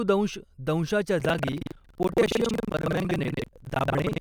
विंचूदंश दंशाच्या जागी potassium permanganate दाबणे